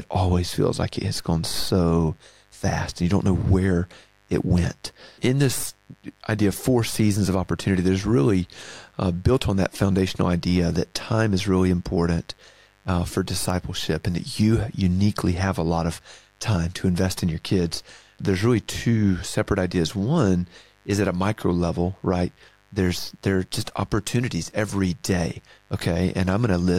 always feels like it has gone so fast and you don't know where it went. In this idea of four seasons of opportunity, there's really uh, built on that foundational idea that time is really important uh, for discipleship and that you uniquely have a lot of time to invest in your kids. There's really two separate ideas. One is at a micro level, right? There's there are just opportunities every day. Okay. And I'm going to